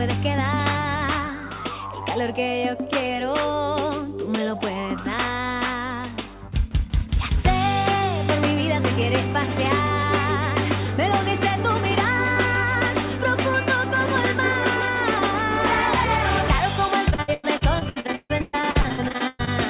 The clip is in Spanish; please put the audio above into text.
quedar. El calor que yo quiero, tú me lo puedes dar. Ya sé, por mi vida te quieres pasear.